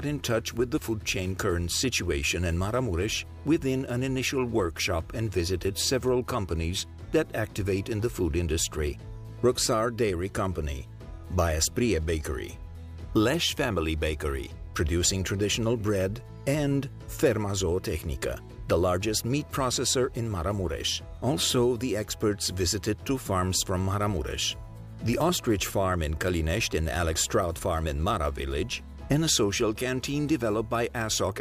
in touch with the food chain current situation in Maramuresh within an initial workshop and visited several companies that activate in the food industry. Ruxar Dairy Company, Biaspria Bakery, Lesh Family Bakery, producing traditional bread, and Ferma Zootechnica, the largest meat processor in Maramuresh. Also, the experts visited two farms from Maramuresh, the ostrich farm in Kalinesht and Alex Strout farm in Mara village, and a social canteen developed by ASOC